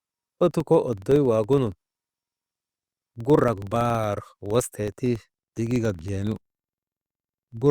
ottukoo oddoy waagunun gurarak mbaar wostee ti, degiigak jee nu